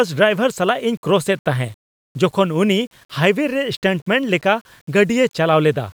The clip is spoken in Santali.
ᱵᱟᱥ ᱰᱨᱟᱭᱵᱷᱟᱨ ᱥᱟᱞᱟᱜ ᱤᱧ ᱠᱨᱚᱥ ᱮᱫ ᱛᱟᱦᱮᱸ ᱡᱚᱠᱷᱚᱱ ᱩᱱᱤ ᱦᱟᱭᱳᱭᱮᱨᱮ ᱥᱴᱟᱱᱴᱢᱮᱹᱱ ᱞᱮᱠᱟ ᱜᱟᱹᱰᱤᱭ ᱪᱟᱞᱟᱣ ᱞᱮᱫᱟ ᱾